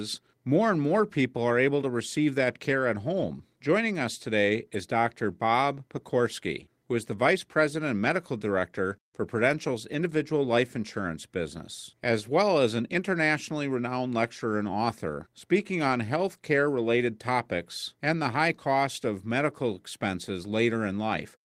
more and more people are able to receive that care at home. Joining us today is Dr. Bob Pokorski who is the vice president and medical director for Prudential's individual life insurance business, as well as an internationally renowned lecturer and author, speaking on healthcare related topics and the high cost of medical expenses later in life.